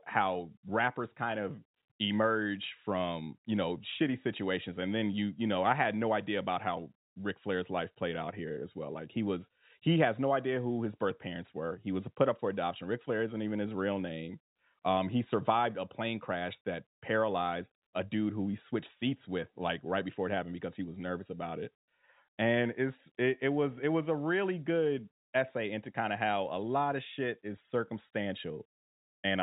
how rappers kind of emerge from you know shitty situations, and then you you know I had no idea about how Ric Flair's life played out here as well. Like he was he has no idea who his birth parents were. He was put up for adoption. Ric Flair isn't even his real name. Um, he survived a plane crash that paralyzed a dude who he switched seats with like right before it happened because he was nervous about it and it's it, it was it was a really good essay into kind of how a lot of shit is circumstantial and